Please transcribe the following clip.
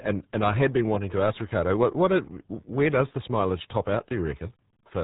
And and I had been wanting to ask Ricardo, what what where does this mileage top out? Do you reckon for